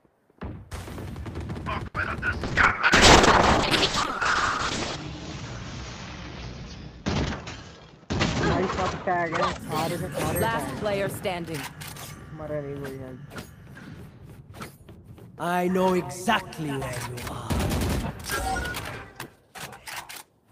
up the sky! Enemy kill. Last player standing. I know exactly where you are.